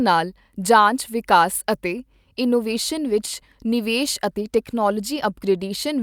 ਨਾਲ ਜਾਂਚ, ਵਿਕਾਸ ਅਤੇ ਇਨੋਵੇਸ਼ਨ ਵਿੱਚ ਨਿਵੇਸ਼ ਅਤੇ ਟੈਕਨੋਲਵੋਜੀ ਅੱਪਗ੍ਰੇਡਸ਼ਨ